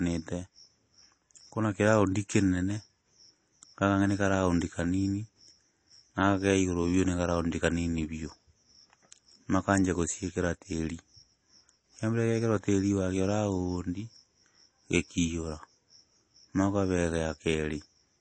kwĩna kĩraũndi kĩnene, gaka nĩ karaũndi kanini na gaka karĩ igũrũ biũ nĩ karaũndi kanini biũ. Makambia gũciĩkĩra tĩri, kĩambere gĩgekĩrwo raũndi nginya gĩkaihũra, magacoka gĩa kerĩ